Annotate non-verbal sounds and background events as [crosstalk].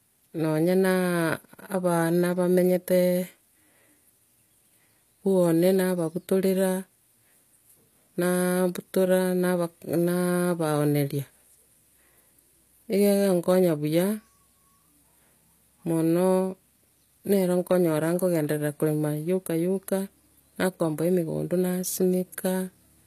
nonye na [hesitation] aba- ana ba- a- menyete [hesitation] buone, nababutorera [hesitation] na [hesitation] butora, nabak- na [hesitation] baoneria. Ekegonkonya buya, [hesitation] mono [hesitation] nero nkonyora nkogenderera korema yioka yioka, nakomboa emegondo, nasimeka